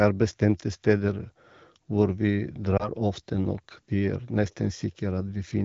har bestemte steder hvor vi drar ofte, og vi er nesten sikker at vi